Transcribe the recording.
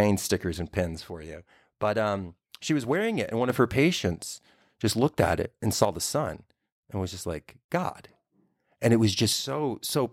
rain stickers and pins for you. But um, she was wearing it, and one of her patients just looked at it and saw the sun and was just like, God. And it was just so, so